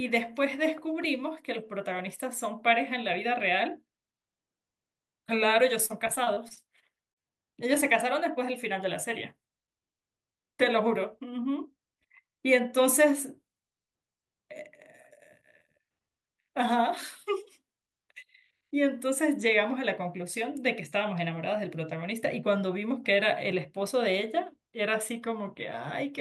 Y después descubrimos que los protagonistas son pareja en la vida real. Claro, ellos son casados. Ellos se casaron después del final de la serie, te lo juro. Ujú. Y entonces... Ajá. Y entonces llegamos a la conclusión de que estábamos enamoradas del protagonista y cuando vimos que era el esposo de ella, era así como que, ay, qué